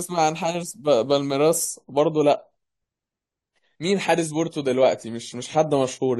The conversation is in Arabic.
تسمع عن حارس ب- بالميراس برضه لا مين حارس بورتو دلوقتي مش مش حد مشهور